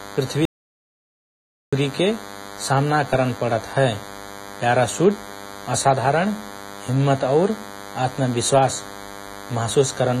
पृथ्वी दूरीके सामना करन पडत हए । प्याराशूट असाधारण हिम्मत और आत्मविश्वास महसुस करनको